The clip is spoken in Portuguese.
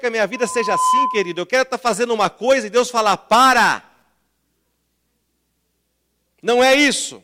que a minha vida seja assim, querido. Eu quero estar fazendo uma coisa e Deus falar: para! Não é isso.